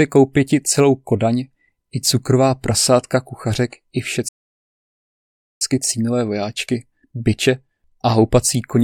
koupit i celou kodaň, i cukrová prasátka kuchařek, i všecky cínové vojáčky, byče a houpací koně